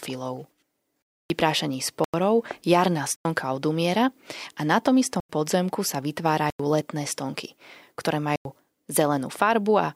porofilou. vyprášaní spórov jarná stonka odumiera a na tom istom podzemku sa vytvárajú letné stonky, ktoré majú zelenú farbu a